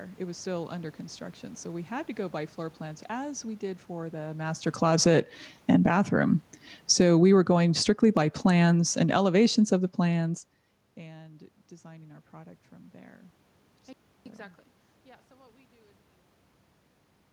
It was still under construction. So we had to go by floor plans as we did for the master closet and bathroom. So we were going strictly by plans and elevations of the plans and designing our product from there. So. Exactly. Yeah. So what we do is we look at the floor plan and we literally